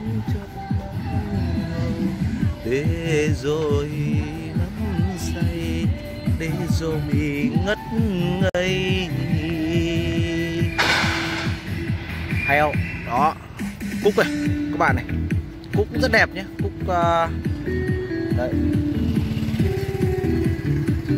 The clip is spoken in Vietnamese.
trong để rồi nắng say để rồi ngất ngây hay không đó cúc này các bạn này cúc cũng rất đẹp nhé cúc ờ, đấy